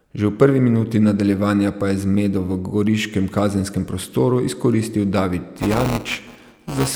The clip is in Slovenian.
Že v prvi minuti nadaljevanja pa je zmedo v goriškem kazenskem prostoru izkoristil David Tijanić za